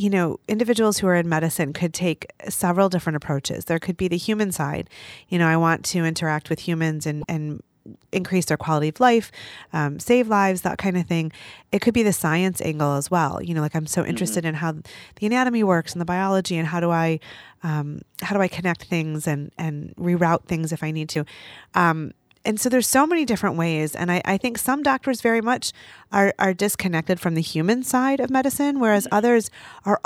you know, individuals who are in medicine could take several different approaches. There could be the human side. You know, I want to interact with humans and, and increase their quality of life, um, save lives, that kind of thing. It could be the science angle as well. You know, like I'm so mm-hmm. interested mm-hmm. in how the anatomy works and the biology, and how do I, um, how do I connect things and and reroute things if I need to. Um, and so there's so many different ways. And I, I think some doctors very much are, are disconnected from the human side of medicine, whereas mm-hmm. others are